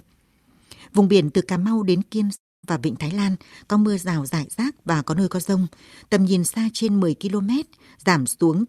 Vùng biển từ Cà Mau đến Kiên và Vịnh Thái Lan có mưa rào rải rác và có nơi có rông, tầm nhìn xa trên 10 km, giảm xuống